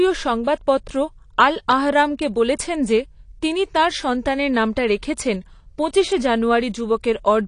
সংবাদপত্র আল আহরামকে বলেছেন যে তিনি তাঁর সন্তানের নামটা রেখেছেন পঁচিশে জানুয়ারি যুবকের